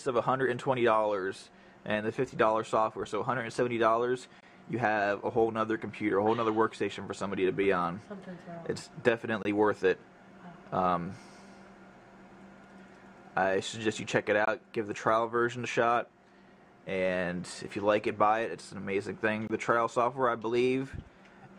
of $120, and the $50 software. So $170, you have a whole nother computer, a whole nother workstation for somebody to be on. It's definitely worth it. Um, I suggest you check it out, give the trial version a shot, and if you like it, buy it. It's an amazing thing. The trial software, I believe,